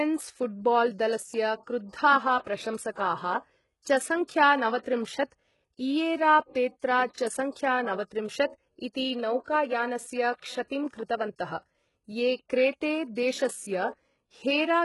Athens football दलस्य क्रुद्धाः प्रशंसकाः चसंख्यानवत्रिंशत्, इएरापेत्राचसंख्यानवत्रिंशत्, इति नौकायानस्य क्षतिं कृतवन्तः, ये क्रेते देशस्य